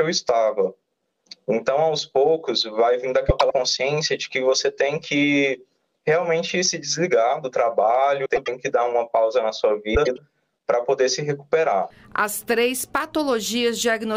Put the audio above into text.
eu estava. Então, aos poucos, vai vindo aquela consciência de que você tem que realmente se desligar do trabalho, tem que dar uma pausa na sua vida para poder se recuperar. As três patologias